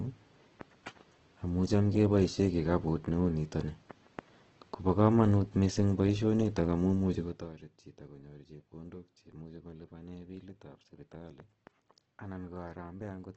amu cham keboisie kikaput neu nito ni, kobo kamanut mising boisionito amu muchi kotoret chito konyor chepkondok che imuchi kolipane bilitab sipitali anan ko harambee angot